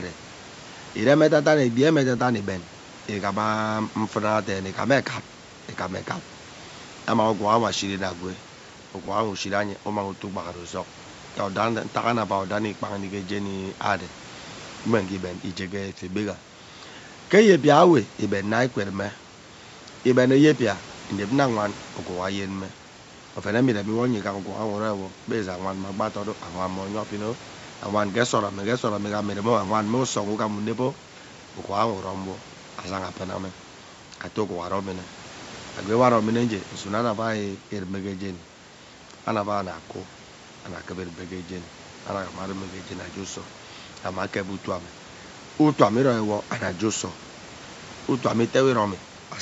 ge jeni aree erem ge edaudan egbiewo edaiden igben ighaignaha nfuna deene ighane ighama egGot ighana eget amani ugwugha nwe ashi ren agwee ugwuga nwe ushiramye umang uttu ugbaghara uzog odaan odo ari kpani anigemi aree nume ge igben igee gee efieghaga. Ke yebia we igben na ikwu irume igben ee yiepia imep nna awan ugwugha ayen nne ovene iremiwo ighana ugwugha edwe uromiwo gbene zaa awan me agbai adono awan mme uyee. Opino awan mme ke sot rememo ngee sot me ighana irume o awan mme uso, ugee uso me ighem inep oh ugwuewe uromwo azagha abunam atee ugwugha aromini agwee ewe aromine ugee nsume aravai irume gee jeni ani avai ani akuru ani, kuvaa inume gee jeni ani, anarume gee jeni ani, Kuvaa irume gee jeni agee uso anuma kep utuume utuume iroiwo ani jee uso utuume itewo iromi